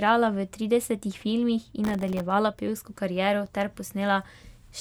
igrala v tridesetih filmih in nadaljevala pevsko kariero ter posnela